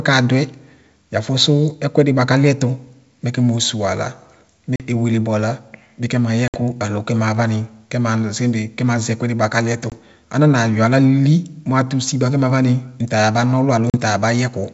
kadʋɛ yafʋsʋ ɛkʋɛdɩ bʋakaliɛtʋ mɛkɛ mosʋwʋ ala mɛ ewele bʋala bikɛ mayɛkʋ alʋ kɛma vani kɛme kɛmazɛ ɛkʋɛdi bʋakaliɛtʋ ananyɔ ala lili mʋ atʋ ʋsi ba kɛma ʋani nʋ tayaba nɔlʋ ala nʋfayaba yɛkʋ